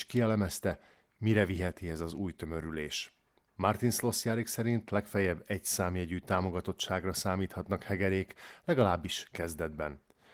kielemezte, mire viheti ez az új tömörülés. Martin Szlossjárik szerint legfeljebb egy számjegyű támogatottságra számíthatnak hegerék, legalábbis kezdetben.